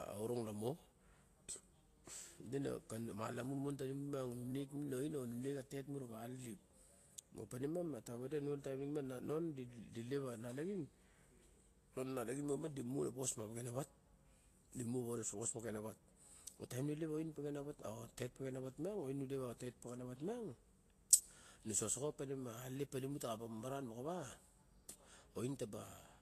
a ai a nu nek minin a tet i mu rawa alelep. Mopa nima ma ta ba vade non tain ma na non di lop a nalaxin. Non a nalaxin mon ma di mu a wos moxa vexena wat di mu a wos pexenawat. Mo taim nu ilep a ain pexenawat a tet pexenawat miang nusosoxo pa mina, a alelep panimu ta xa ba maran maxawa ain ta ba.